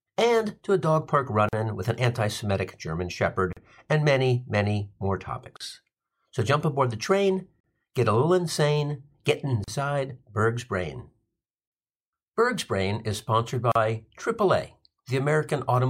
and to a dog park run in with an anti Semitic German Shepherd, and many, many more topics. So jump aboard the train, get a little insane, get inside Berg's Brain. Berg's Brain is sponsored by AAA the American